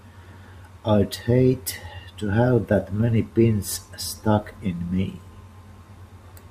I'd hate to have that many pins stuck in me!